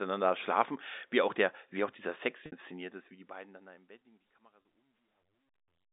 miteinander schlafen, wie auch der, wie auch dieser Sex inszeniert ist, wie die beiden dann da im Bett Bett die Kamera so um sie herum fährt.